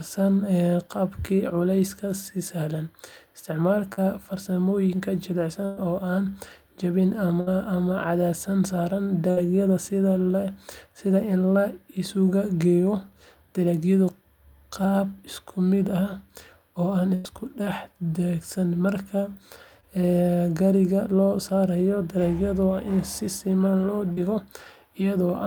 diyaarsan qaadista culeyska si sahlan. Isticmaal farsamooyin jilicsan oo aan jabin ama cadaadis saarayn dalagga, sida in la isugu geeyo dalagga qaab isku mid ah oo aan isku dhex daadsanayn. Marka gaariga la saarayo, dalagga waa in si siman loo dhigaa iyadoo